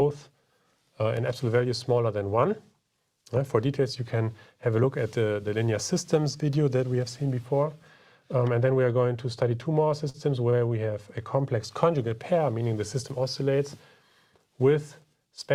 both uh, absolute value smaller than one. Uh, for details, you can have a look at the, the linear systems video that we have seen before. Um, and then we are going to study two more systems where we have a complex conjugate pair, meaning the system oscillates with